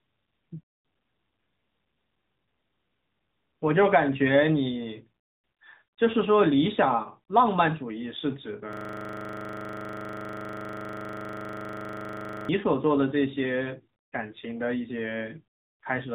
我就感觉你就是说理想浪漫主义是指的，你所做的这些感情的一些开始